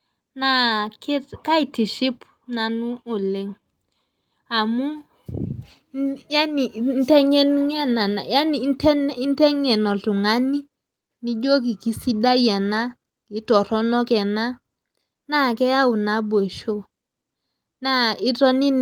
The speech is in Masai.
naa kaitiship nanu oleng amu yaani intengenina oltungani nijoki aisidai ena aitorono ena naa keyau ina naboisho naa intonini